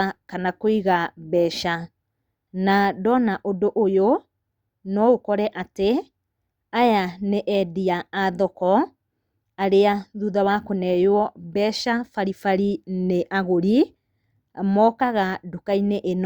kana kũiga mbeca. Na ndona ũndũ ũyũ no ũkore atĩ aya nĩ endia a thoko arĩa thutha wa kũneo mbeca baribari nĩ aguri, mokaga nduka-inĩ ĩno